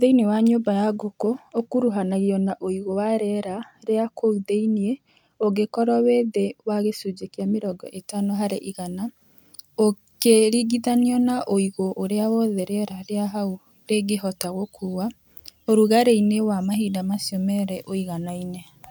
thĩinĩ wa nyũmba ya ngũkũ ũkuruhanagio na ũigũ wa rĩera rĩa kũu thĩinĩ ũngĩkorwo wĩ thĩ wa gĩcũnjĩ kĩa mĩrongo ĩtano harĩ igana ũkĩringithanio na ũigũ ũrĩa wothe rĩera rĩa hau rĩngĩhota gũkuua ũrugarĩ-ini wa mahinda macio merĩ ũiganaine.